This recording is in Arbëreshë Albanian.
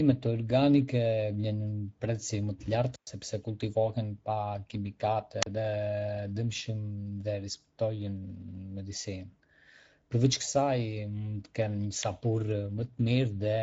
organike vlejnë prezzi më të lartë sepse kultivohen pa kimikate të dëmshme dhe respektojnë mjedisin. Përveç kësaj, mund të kenë një sapur më të mirë dhe